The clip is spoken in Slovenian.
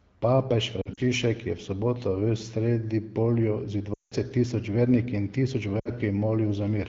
Papež Frančišek je v soboto v Sredipolju z dvajset tisoč verniki in tisoč vojaki molil za mir.